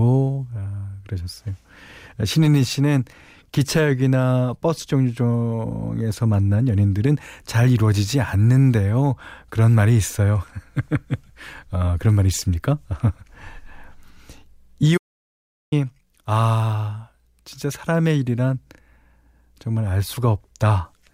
아, 그러셨어요. 아, 신은희 씨는 기차역이나 버스 정류장에서 만난 연인들은 잘 이루어지지 않는데요. 그런 말이 있어요. 어, 그런 말이 있습니까? 2549님이, 아, 진짜 사람의 일이란 정말 알 수가 없다.